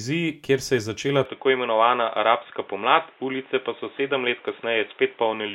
Tuniziji, kjer se je začela tako imenovana arabska pomlad, ulice pa so sedem let kasneje spet polne